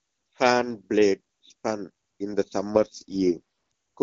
Fan blades spun in the summer's eve,